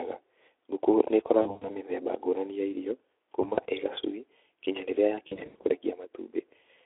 ngũkũ nĩ ĩkoragwo na mĩthemba ngũrani ya irio kuuma ĩ gacui nginya rĩrĩa yakinya nĩ kũrekia matumbĩ.